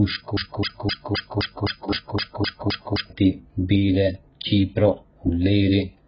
dushku, abeti, bire, qipro, ulliri,